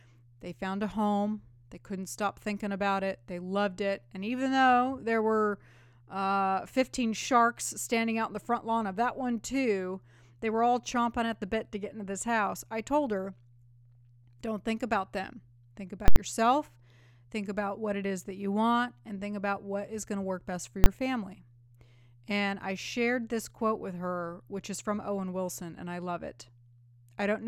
they found a home. They couldn't stop thinking about it. They loved it. And even though there were uh, 15 sharks standing out in the front lawn of that one, too, they were all chomping at the bit to get into this house. I told her, don't think about them. Think about yourself. Think about what it is that you want and think about what is going to work best for your family. And I shared this quote with her, which is from Owen Wilson, and I love it. I don't